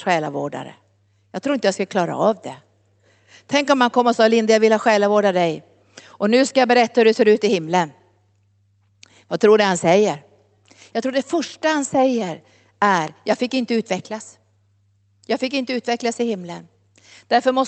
själavårdare. Jag tror inte jag skulle klara av det. Tänk om han kom och sa, Linda jag vill ha själavård av dig. Och nu ska jag berätta hur det ser ut i himlen. Vad tror du han säger? Jag tror det första han säger är, jag fick inte utvecklas. Jag fick inte utvecklas i himlen. Därför måste